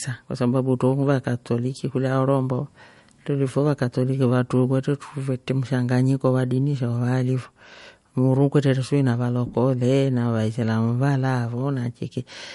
kwasababu tro ni vakatoliki kulya horombo trulifo vakatoliki vatruuhu kwetre truvetre mshanganyiko wa dini sha uvaali fo. uruhuu kwetre fo na valokole na vaisilamu valaafo na chiki